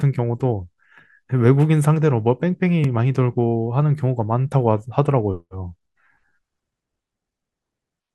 경우도 외국인 상대로 뭐 뺑뺑이 많이 돌고 하는 경우가 많다고 하- 하더라고요.